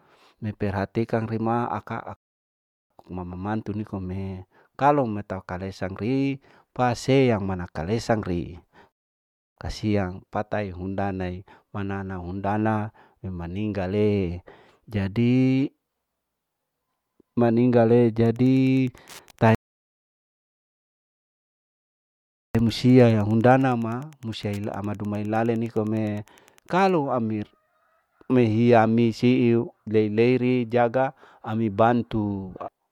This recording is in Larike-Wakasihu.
Mi perhatikan rima aka ku mama mantu nikome, kalu matau kalesang ri pasei yang mana kalesang ri kasiang patai hundanae, mana nai hundana imaninggale jadi, maninggale jadi tahi musia yang hundana ma musiau musia ama duma hilale nikome, kalu amir me hiaa ami siu lei leiri jaga aku bantu